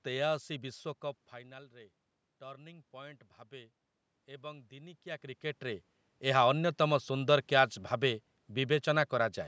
ତେୟାଶି ବିଶ୍ୱକପ୍ ଫାଇନାଲରେ turning point ଭାବେ ଏବଂ ଦିନିକିଆ କ୍ରିକେଟରେ ଏହା ଅନ୍ୟତମ ସୁନ୍ଦର କ୍ୟାଚ୍ ଭାବେ ବିବେଚନା କରାଯାଏ